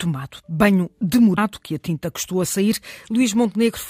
tomado, banho demorado que a tinta custou a sair, Luís Montenegro foi